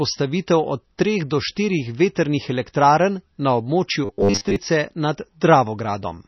postavitev od treh do štirih vetrnih elektrarn na območju Ojstrice nad Dravogradom.